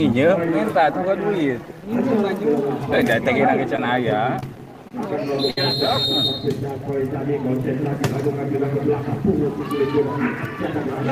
nginjep minta tuh duit nginjep eh nggak tega nangis cenaya